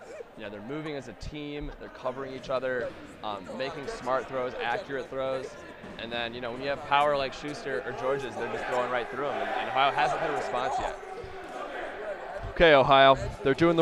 yeah, they're moving as a team. They're covering each other, um, making smart throws, accurate throws. And then, you know, when you have power like Schuster or Georges, they're just throwing right through them. And, Ohio hasn't had a response yet. Okay, Ohio. They're doing the